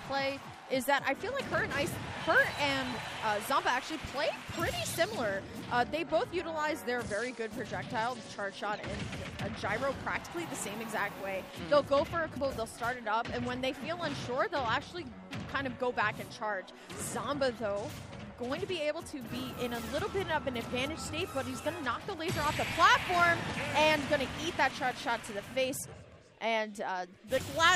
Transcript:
play is that I feel like her and Ice, her and uh, Zomba actually play pretty similar. Uh, they both utilize their very good projectile, charge shot, and a gyro practically the same exact way. Mm. They'll go for a combo, they'll start it up, and when they feel unsure, they'll actually kind of go back and charge. Zomba, though, going to be able to be in a little bit of an advantage state, but he's going to knock the laser off the platform and going to eat that shot shot to the face. And uh, the